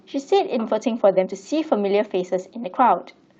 she said it comforting for them to see familiar faces in the crowd